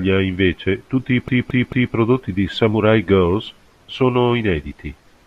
invece, tutti i prodotti di "Samurai Girls" sono inediti.